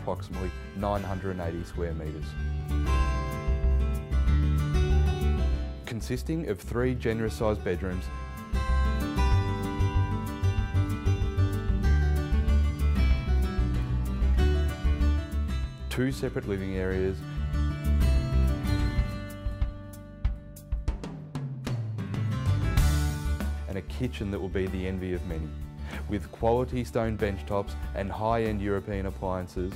approximately 980 square metres. consisting of three generous-sized bedrooms two separate living areas and a kitchen that will be the envy of many. With quality stone benchtops and high-end European appliances,